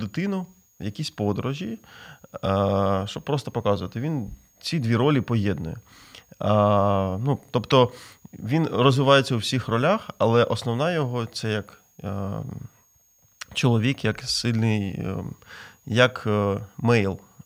дитину в якісь подорожі, щоб просто показувати. Він ці дві ролі поєднує. Ну, Тобто він розвивається у всіх ролях, але основна його це як чоловік, як сильний, е, як мейл